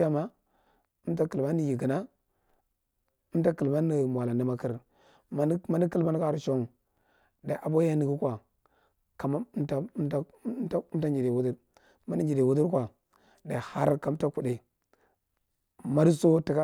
kuyama, umtablbarna yeghana unita kilbanara iyola nnema kire ma unde klba meghi ara sham ko umta jidai wudre ma umdi jidai wuɗre ko daye harkanto kodai madiso tika